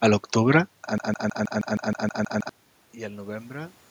A l'octubre, i al novembre,